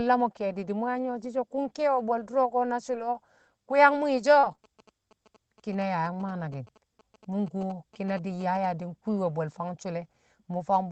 nlamo ke̱e̱di̱ mṵ nyoshi so kun kewo bwe̱l dṵro̱ ko̱ na sṵle̱ o̱ kṵ yang mwi̱i̱ o̱ ki̱na yaa yang maa naki̱n mṵ nkuwo kina di̱ nyaa ya di̱ nkwi̱ we̱ bwe̱l fang sṵle̱ mṵ fang